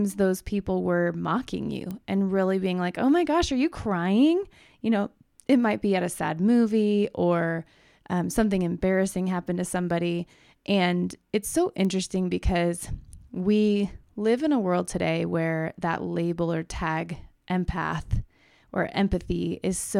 those people were mocking you and really being like, oh my gosh, are you crying? You know, it might be at a sad movie or um, something embarrassing happened to somebody. And it's so interesting because we live in a world today where that label or tag empath or empathy is